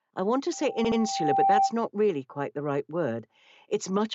I want to say insular, but that's not really quite the right word. It's much